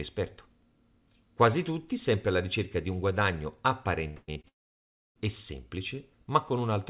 esperto. Quasi tutti sempre alla ricerca di un guadagno apparentemente e semplice, ma con un alto